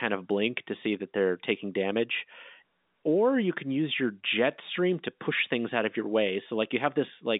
kind of blink to see that they're taking damage or you can use your jet stream to push things out of your way so like you have this like